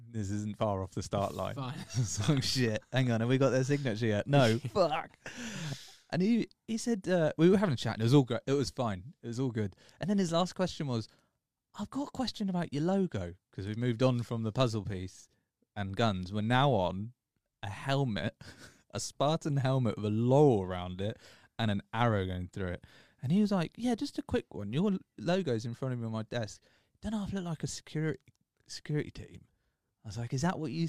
This isn't far off the start line. Fine. so, shit, hang on, have we got their signature yet? No, fuck. And he he said uh, we were having a chat. And it was all good. It was fine. It was all good. And then his last question was, "I've got a question about your logo because we moved on from the puzzle piece." and guns were now on a helmet, a Spartan helmet with a laurel around it and an arrow going through it. And he was like, Yeah, just a quick one. Your logo's in front of me on my desk. Don't I look like a security security team? I was like, Is that what you